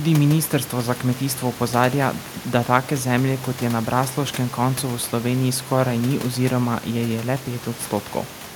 Tudi ministrstvo za kmetijstvo opozarja, da take zemlje, kot je na braslovškem koncu, v Sloveniji skoraj ni oziroma je je le pet odstotkov.